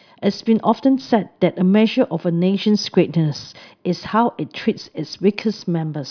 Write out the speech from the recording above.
it's been often said that a measure of a nation's greatness is how it treats its weakest members